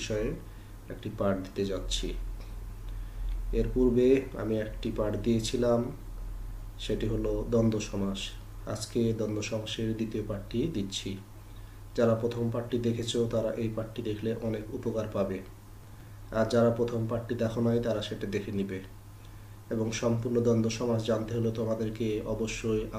বিষয়ে একটি পাঠ দিতে যাচ্ছি এর পূর্বে আমি একটি পাঠ দিয়েছিলাম সেটি হলো দ্বন্দ্ব সমাস আজকে দ্বন্দ্ব সমাসের দ্বিতীয় পাঠটি দিচ্ছি যারা প্রথম পাঠটি দেখেছ তারা এই পাঠটি দেখলে অনেক উপকার পাবে আর যারা প্রথম পার্টটি দেখো নয় তারা সেটা দেখে নিবে এবং সম্পূর্ণ দ্বন্দ্ব সমাজ জানতে হলে তোমাদেরকে অবশ্যই